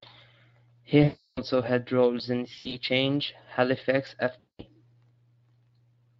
He also had roles in "SeaChange", "Halifax f.p.